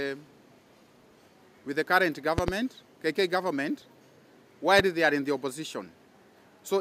with the current government, KK government, while they are in the opposition. So